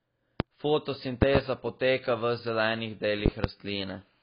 Fotosinteza poteka v zelenih delih rastline.